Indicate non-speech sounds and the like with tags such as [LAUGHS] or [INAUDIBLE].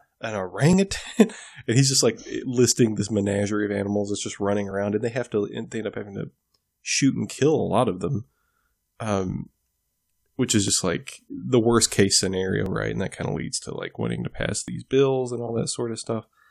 an orangutan," [LAUGHS] and he's just like listing this menagerie of animals that's just running around, and they have to they end up having to shoot and kill a lot of them, um, which is just like the worst case scenario, right? And that kind of leads to like wanting to pass these bills and all that sort of stuff.